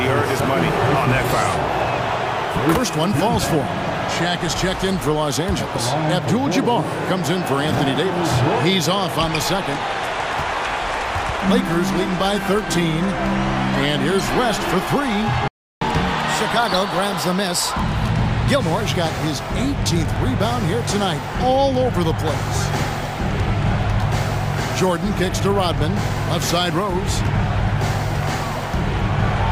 he earned his money on that foul. First one falls for him. Shaq is checked in for Los Angeles. Abdul-Jabbar comes in for Anthony Davis. He's off on the second. Lakers leading by 13. And here's West for three. Chicago grabs the miss. Gilmore's got his 18th rebound here tonight, all over the place. Jordan kicks to Rodman, left side Rose.